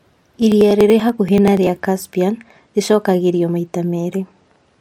Iria rĩrĩ hakuhĩ na iria rĩa Caspian, rĩcokagĩrio maita merĩ